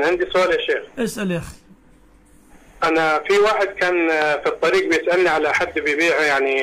عندي سؤال يا شيخ اسأل يا أخي أنا في واحد كان آه، في الطريق بيسألني على حد بيبيع يعني